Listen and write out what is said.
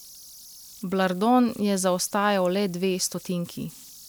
Blardone je zaostajal le dve stotinki.